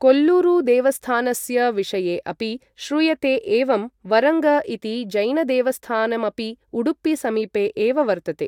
कोल्लूरुदेवस्थानस्य विषये अपि श्रूयते एवं वरङ्ग इति जैनदेवस्थानमपि उडुपिसमीपे एव वर्तते ।